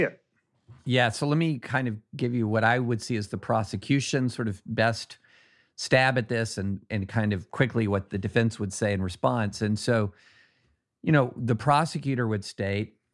it. Yeah, so let me kind of give you what I would see as the prosecution sort of best stab at this and and kind of quickly what the defense would say in response. And so, you know, the prosecutor would state,